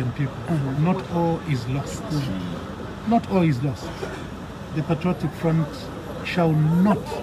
people, mm -hmm. not all is lost. Mm -hmm. Not all is lost. The Patriotic Front shall not